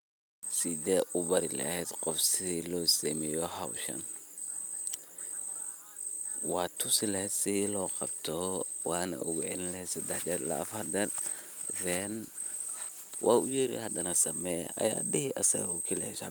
Sidhe ubari laheet qoof sidha losameyo howshan watusi laheet sidha loqabto wana ugacilini laheet sedax jera ila afar jera then wa uyeri hadana samey aya dihi asago kalii waxba